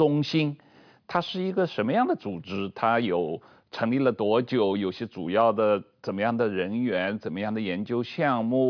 中心，它是一个什么样的组织？它有成立了多久？有些主要的怎么样的人员？怎么样的研究项目？